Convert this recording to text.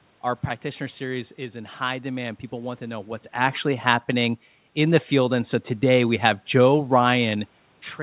Our practitioner series is in high demand. People want to know what's actually happening in the field. And so today we have Joe Ryan,